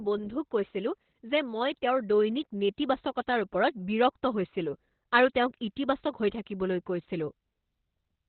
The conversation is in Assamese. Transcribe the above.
বন্ধুক কৈছিলো যে মই তেওঁৰ দৈনিক নেতিবাচকতাৰ ওপৰত বিৰক্ত হৈছিলো আৰু তেওঁক ইতিবাচক হৈ থাকিবলৈ কৈছিলো।